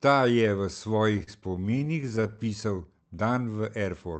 Ta je v svojih spominih zapisal: 'Dan v Erfurtu.